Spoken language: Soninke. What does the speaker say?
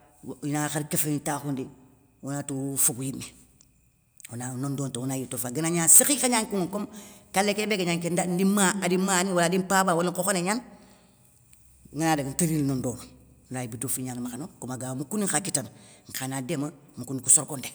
ina khar kéfé ntakhoundi, onati o fogou yimé, ona nondono nta ona yilé to falé. Gana gna sékhikhagna kounŋa kom kalékébé ga gna nké ndima adi mani wala di mpaba wala nkhokhoné gnane, ngana daga nti rini nondono, lay bito fili gana makha no komaga moukouni nkha kitana, nkhana déma moukouni kou sorgondé